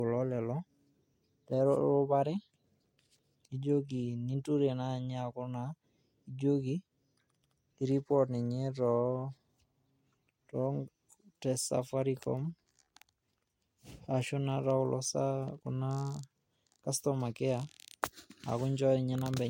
loo lelo lerupare.